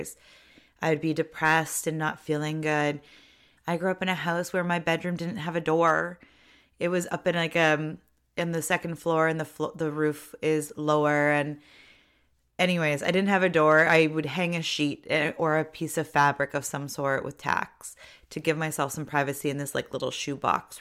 I would be depressed and not feeling good I grew up in a house where my bedroom didn't have a door. It was up in like um in the second floor and the flo- the roof is lower and anyways, I didn't have a door. I would hang a sheet eh, or a piece of fabric of some sort with tacks to give myself some privacy in this like little shoebox